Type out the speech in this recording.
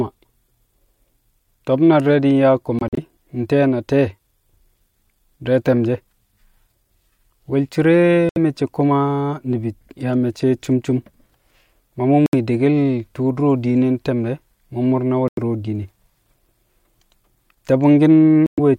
To̱b na di̱re̱ di̱ nyaa koma di̱, nte̱e̱ na te̱e̱ di̱re̱ te̱mshi̱ e̱. Wo̱l cire me̱cce̱ koma ni̱bi̱ yaa mẹccẹ cum cum. Ma mu̱ mwi̱i̱ dekkel tu̱u̱ du̱ro̱ dine nte̱m de̱ mu̱ mu̱r na wo̱l du̱ro̱ dine. Te̱bu̱ngki̱n we̱